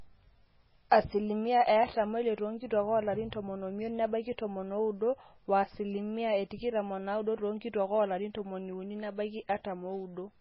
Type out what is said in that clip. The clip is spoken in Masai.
asilimia 46% toonkituaak oolarin tomon oimiet nebaiki tomon ooudo o asilimia 29% toonkituaak oolarin tomoniuni nebaiki artam ooudo